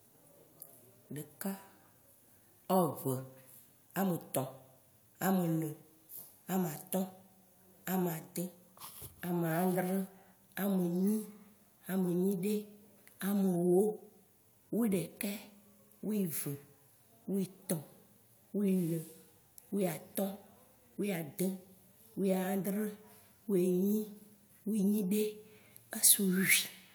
Ɖeka, eve, ame tɔ, ame ne, amatõ, amadẽ, amãdrẽ, ame nyi, ame nyiɖe, amewó, wiɖekɛ, wive, witɔ, wine, wiatõ, wiadẽ, wiãdrẽ, winyi, winyiɖe, esu wui,